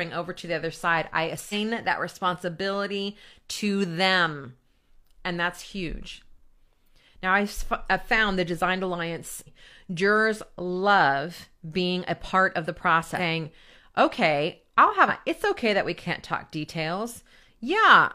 over to the other side, I assign that responsibility to them. And that's huge. Now, I've, found the Designed Alliance Jurors love being a part of the process saying, okay, I'll have it's okay that we can't talk details. Yeah,